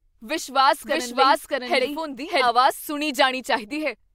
ਵਿਸ਼ਵਾਸ ਕਰਨ ਲਈ ਹੈੱਡਫੋਨ ਦੀ ਆਵਾਜ਼ ਸੁਣੀ ਜਾਣੀ ਚਾਹੀਦੀ ਹੈ।